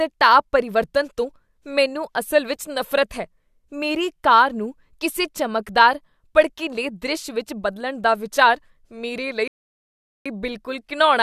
ਦ top ਪਰਿਵਰਤਨ ਤੋਂ ਮੈਨੂੰ ਅਸਲ ਵਿੱਚ ਨਫ਼ਰਤ ਹੈ ਮੇਰੀ ਕਾਰ ਨੂੰ ਕਿਸੇ ਚਮਕਦਾਰ, ਭੜਕਿਲ੍ਹੇ ਦ੍ਰਿਸ਼ ਵਿੱਚ ਬਦਲਣ ਦਾ ਵਿਚਾਰ ਮੇਰੇ ਲਈ ਬਿਲਕੁਲ ਘਿਣਾਉਣਾ